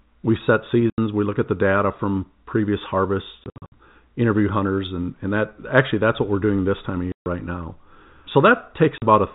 We set seasons, we look at the data from previous harvests, uh, interview hunters, and, and that actually that's what we're doing this time of year right now. So, that takes about a